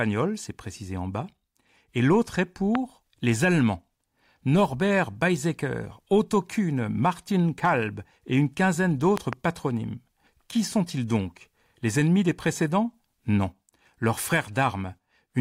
Espagnols, c'est précisé en bas, et l'autre est pour les Allemands. Norbert Beisecker, Otto Kuhn, Martin Kalb et une quinzaine d'autres patronymes. Qui sont-ils donc Les ennemis des précédents Non. Leurs frères d'armes.